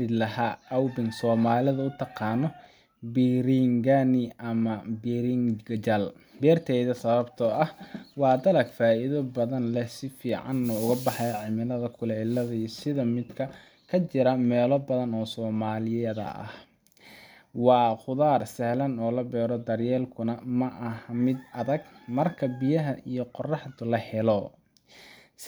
lahaa aubergine oo Soomaalidu u taqaan biringani ama birinjal beertayda, sababtoo ah waa dalag faa’iido badan leh oo si fiican ugu baxa cimilada kulaylaha leh sida midda ka jirta meelo badan oo Soomaaliya ka mid ah. Waa khudaar sahlan in la beero, daryeelkeeduna ma aha mid adag, marka biyaha iyo qorraxda la helo. Si